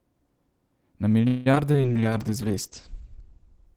Na milijarde in milijarde zvezd.